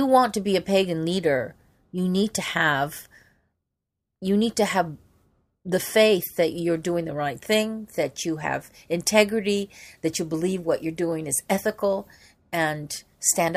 want to be a pagan leader, you need to have you need to have the faith that you're doing the right thing, that you have integrity, that you believe what you're doing is ethical and stand